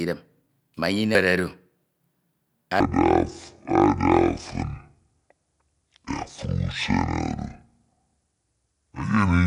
idem ma inem oro ada fin efuri usen oro. Enyene